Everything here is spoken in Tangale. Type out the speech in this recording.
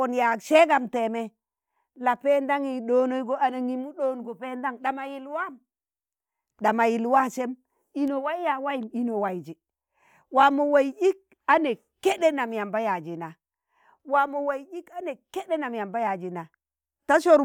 pọn yaag sẹẹgam teeme la'pẹẹndanỵi ɗoonoigo anangimu ɗoongo pẹẹndan ɗa ma yilwaam, ɗama yil waa sẹm ino wai yaa wayim? Ino waiji waa mọ waiz ik ane keɗe nam yamba yaazi na, waa mọ waiz ik a ne keɗe nam yamba yaazi na ta sọrum